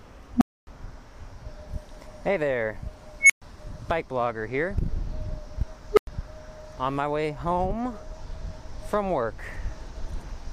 Hey there, bike blogger here. On my way home from work.